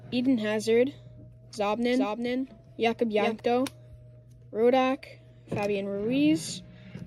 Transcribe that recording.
Eden Hazard, Zobnin, Jakub Jankto, Rodak, Fabian Ruiz,